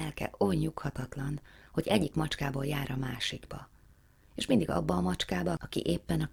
lelke oly nyughatatlan, hogy egyik macskából jár a másikba, és mindig abba a macskába, aki éppen a